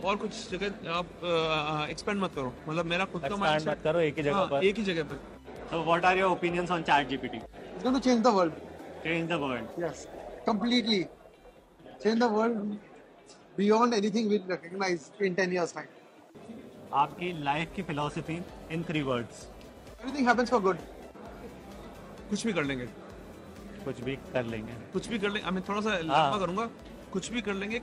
और कुछ जगह आप एक्सपेंड मत करो मतलब मेरा खुद का मत करो एक ही जगह हाँ, पर एक ही जगह पर what are your opinions on ChatGPT It's going to change the world. Change the world. Yes, completely. Change the world beyond anything we recognize in 10 years' time. आपकी लाइफ की philosophy in three words everything happens for good कुछ भी कर लेंगे कुछ भी कर लेंगे कुछ भी कर लेंगे मैं थोड़ा सा हाँ। लंबा हाँ. करूंगा कुछ भी कर लेंगे